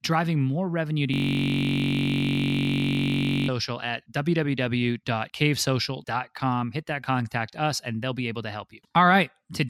driving more revenue to Social at www.cavesocial.com. Hit that contact us, and they'll be able to help you. All right.